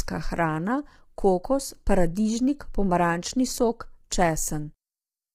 hrana, kokos, paradižnik, pomarančni sok, česen.